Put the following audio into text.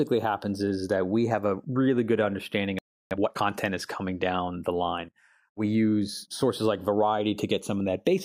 typically happens is that we have a really good understanding of what content is coming down the line. We use sources like Variety to get some of that basic